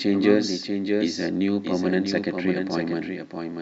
among the changes is A new permanent secretary appointment